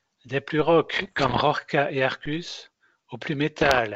Des plus rocks comme Rorcha et Arcus aux plus metals